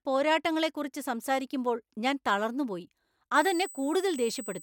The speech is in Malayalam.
പോരാട്ടങ്ങളെക്കുറിച്ച് സംസാരിക്കുമ്പോൾ ഞാൻ തളർന്നുപോയി. അതെന്നെ കൂടുതൽ ദേഷ്യപ്പെടുത്തി.